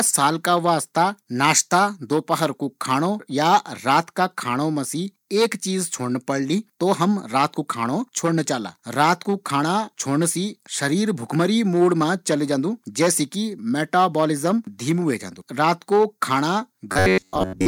साल का वास्ता नाश्ता लंच या रात्रि का भोजन मा सी एक भोजन छोड़न होलु तो फिर हम रात्रि का भोजन ते छोड़ला क्योंकि रात्रि का भोजन ते पचौण मा थोड़ी देर लगदी जैसी हमारा